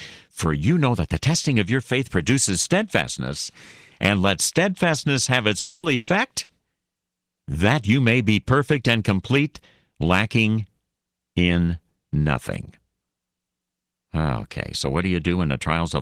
for you know that the testing of your faith produces steadfastness, and let steadfastness have its effect, that you may be perfect and complete, lacking in nothing. Ah, okay, so what do you do when the trials of